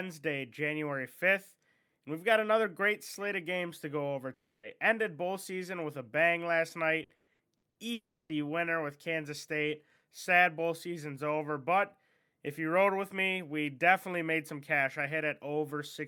Wednesday, January 5th, and we've got another great slate of games to go over Ended bowl season with a bang last night. Easy winner with Kansas State. Sad bowl season's over, but if you rode with me, we definitely made some cash. I hit it over